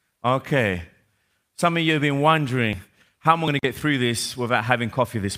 Okay. Some of you have been wondering, how am I going to get through this without having coffee this